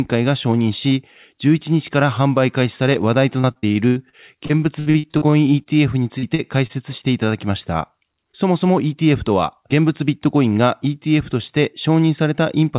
会が承認し、11日から販売開始され話題となっている現物ビットコイン ETF について解説していただきました。そもそも ETF とは、現物ビットコインが ETF として承認されたインパ